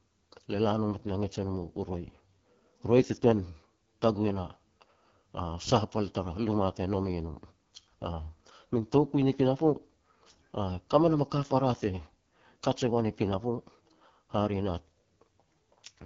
le la nom bet na ngets e nom u roi. Roi te tuan taguh e na a sah a pal tara luma te nome no. Min toukui ni pinapo, ka me nam a ka para te kaj e goan i pinapo, hare na,